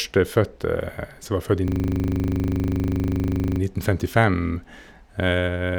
Førstefødte, som var født i nitten femtifem,